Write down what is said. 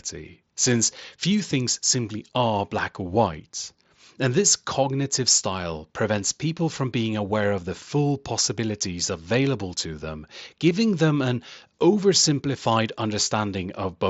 reality, since few things simply are black or white. And this cognitive style prevents people from being aware of the full possibilities available to them, giving them an oversimplified understanding of